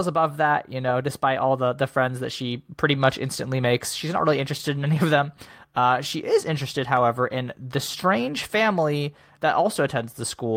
above that, you know, despite all the, the friends that she pretty much instantly makes. She's not really interested in any of them. Uh, she is interested, however, in the strange family that also attends the school,